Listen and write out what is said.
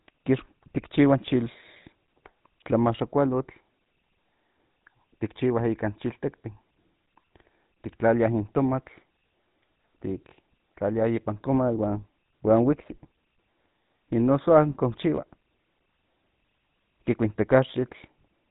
tik chihua in chilmaxakualotl tik chihua ikan chiltekpin tik tlalia in tomatl tik tlalia ipan comal huan huiksi in no soa inkon ki chihua kikui in tekaxitl